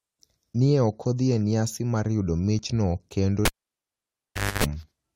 ni e ok odhi e niyasi mar yudo michno kenido